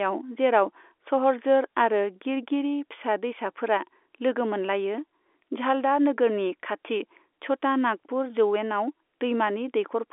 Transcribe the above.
जेराव सहरजोर आरो गिरगिरि फिसा दैसाफोरा लोगो मोनलायो, झालदा नोगोरनि खाथि छोटा नागपुर जौयेनाव दैमानि दैखर'फोरा